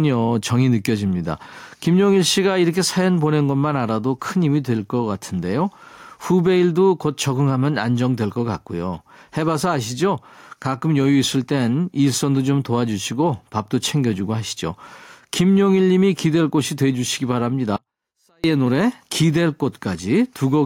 후배군요. 정이 느껴집니다. 김용일 씨가 이렇게 사연 보낸 것만 알아도 큰 힘이 될 것 같은데요. 후배 일도 곧 적응하면 안정될 것 같고요. 해봐서 아시죠? 가끔 여유 있을 땐 일선도 좀 도와주시고 밥도 챙겨주고 하시죠. 김용일 님이 기댈 곳이 돼주시기 바랍니다. 싸이의 노래 기댈 곳까지 두 곡